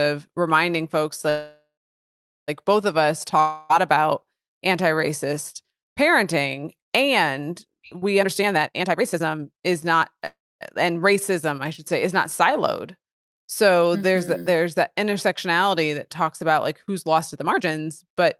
of reminding folks like both of us talk lot about anti-racist parenting and we understand that anti-racism is not and racism I should say is not siloed. So mm-hmm. there's the, mm-hmm. there's that intersectionality that talks about like who's lost at the margins, but